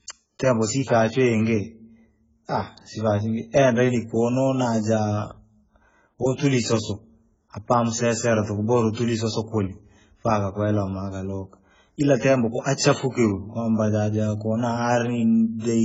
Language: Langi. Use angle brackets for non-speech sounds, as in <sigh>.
tembo sifa yachwe yingi, <hesitation> sivazi enda ili kono naja! Wotulisoso, hapa musesele tuku bora utulie isoso kula. Faa gakwenda magaluka, ila tembo ku- achafukilwe kwamba ja- jakona ali nii! Dei